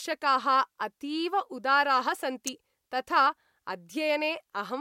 शिक्षकाः अतीव उदाराः सन्ति, तथा अध्ययने अहं